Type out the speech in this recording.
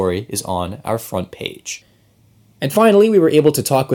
story is on our front page. And finally, we were able to talk with